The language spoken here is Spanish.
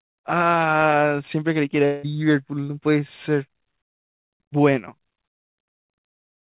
Ah, siempre creí que era Liverpool, no puede ser. Bueno,